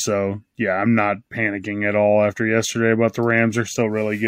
So yeah, I'm not panicking at all after yesterday But the Rams are still really